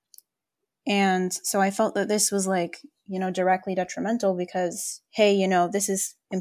And so I felt that this was like, you know, directly detrimental because, hey, you know, this is